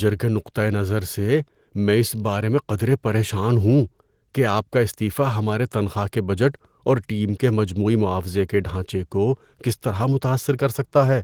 کے نقطہ نظر سے، میں اس بارے میں قدرے پریشان ہوں کہ آپ کا استعفی ہمارے تنخواہ کے بجٹ اور ٹیم کے مجموعی معاوضے کے ڈھانچے کو کس طرح متاثر کر سکتا ہے۔